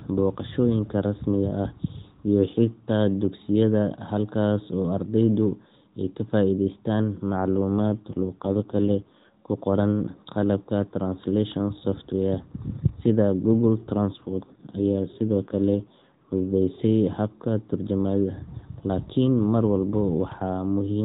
booqashooyinka rasmi ah, iyo xitaa dugsiyada halkaas oo ardaydu ay ka faa'iidaystaan macluumaad luqado kale ku qoran qalabka translation software sida Google Translate ayaa sidoo kale fududeeyay habka turjumaadda laakiin mar walba waxaa muhiima